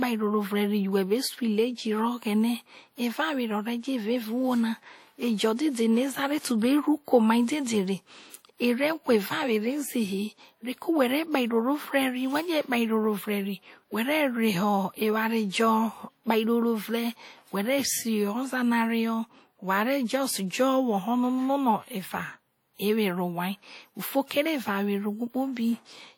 ra go who be soile jiri oghene who re kpa iroro vre ejo who ve kpa iroro vre ra wha re just jo woho no eva be